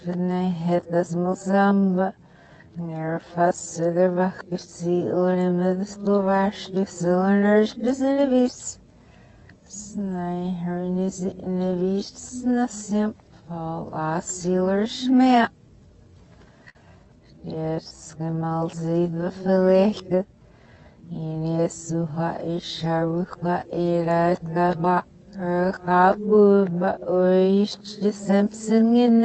they hit this mozamba. Never fast to their back if see Olympus Glovash the cylinders the Zinabis. Snai Hernis Inavis Snasimp Fall a sealer schmea. Yes, Gemalzi the Feleke. Ines Suha Isharuka Ira Kaba Kabuba Oish the Simpson in